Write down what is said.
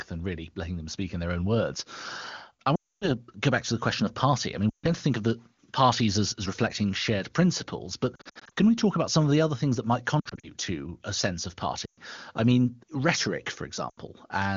and really letting them speak in their own words. I to go back to the question of party. I mean, to think of the parties as, as, reflecting shared principles, but can we talk about some of the other things that might contribute to a sense of party? I mean, rhetoric, for example,